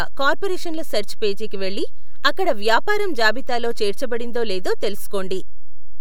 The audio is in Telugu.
కార్పొరేషన్ల సెర్చ్ పేజీకి వెళ్లి అక్కడ వ్యాపారం జాబితాలో చేర్చబడిందో లేదో తెలుసుకోండి.